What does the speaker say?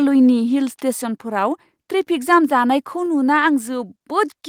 हिमालयनि hill स्टेशनफोराव traffic jam जानायखौ नुना आं जोबोद